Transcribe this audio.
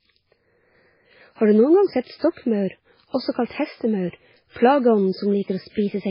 Har du noen gang sett stokkmaur, også kalt hestemaur, plageånden som liker å spise